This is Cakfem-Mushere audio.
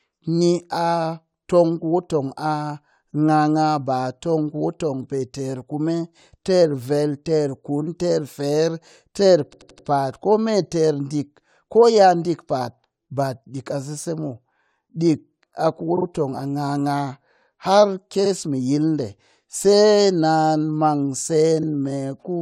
ni a tong ku kutong mu a ŋga ŋga ba atong ku tong pe ter kume, ter vel, ter kun, ter ferr, ter pa'at kome ter ɗik koya ɗik pa'at, ba ɗik a sese muw. Ɗik a ku kutong a ŋga ŋga har kyes mɨ yil ɗe se naan mang seen meku,